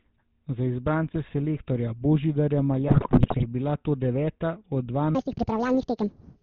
Za izbrance selektorja Božidarja Maljkovića je bila to deveta od dvanajstih pripravljalnih tekem.